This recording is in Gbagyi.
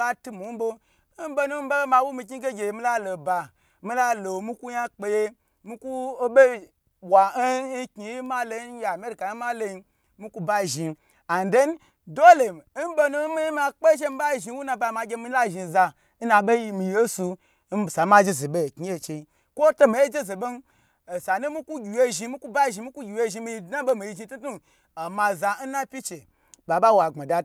ba tumu nbo nbo nbo nu mi ba be mawu mi kni ge mi la lo ba mila lo mikwu yan kpe ye miku obo bwa nkni yi ma lon ngye america nma lo yin mi ku ba zhin and then dole n bo nu ma kpe she mi ba zhi nwu ma gye mila zhin za n nabo yi miyo nsu nsa ma je ze be okni ye chei kwo to mi je ze ben osanu mi ku gyi wye zhin mi ku ba zhin mi ku gyi wye zhin mi dna bo mi zhin knu knu oma za na pyi che ba wo agbmada